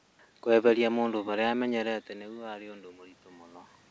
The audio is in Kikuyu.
kweherĩa mũndũ harĩa amenyerete nĩgũo warĩ ũndũ mũrĩtũ mũno